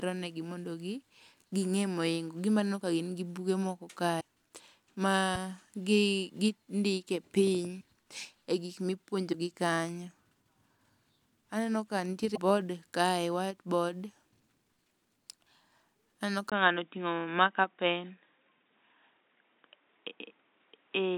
lero ne gi mondo gi ging'e. Gimbe aneno ka gin gi buge moko kae ma ma gindike piny e gik mipuonjogi kanyo. Aneno ka nitie board kae, whiteboard. Aneno ka ng'ano oting'o markerpen.